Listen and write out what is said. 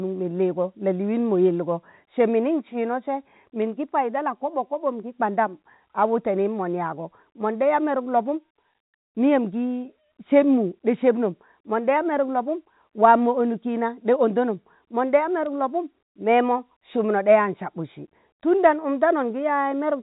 kunun min liigo, la'liinmu yilgo se minin siino se mingi paiɗa la'koɓo koɓom ki kwandam, a wutenim mon yaago mon ɗe yaa meruk lobum miyem gi seb mu ɗa sebnom, mon da yaa meruk lobum waa mo onuki na ɗa ondanom mon ɗa yaa meruk labum memo sumno ɗa yaan sabusi, tunda n'umjano ngi yaaz meruk